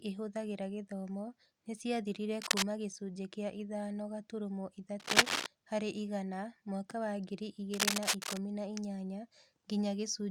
ĩhũthagĩra gĩthomo nĩ ciathirire kuuma gĩcunjĩ kĩa ithano gaturumo ithatũ harĩ igana mwaka wa ngiri igĩrĩ na ikũmi na inyanya nginya gĩcunjĩ